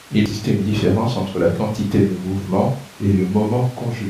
il exister une différence entre la quantité de mouvement et le moment conjugué